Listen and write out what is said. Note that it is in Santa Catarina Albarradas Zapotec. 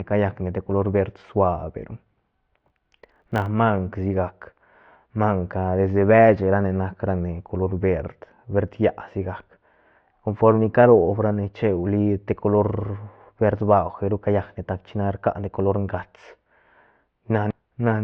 callacne de color verd suab be ru na mang sigac manga desde bechene rac rane color verd verd yá sigac conforme carob rane cheuli te color verd bagueru callacne ta chine rcane color ngats na- na